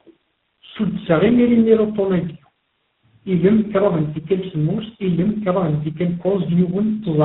Suddseɣ imir imir uṭṭun-agi: ilem, kraḍ n tikal semmus, ilem, kraḍ n tikal kuẓ, yiwen, tẓa.